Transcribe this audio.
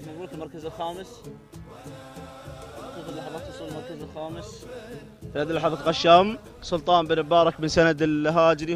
مبروك المركز الخامس المركز الخامس هذه لحظة قشام سلطان بن مبارك بن سند الهاجري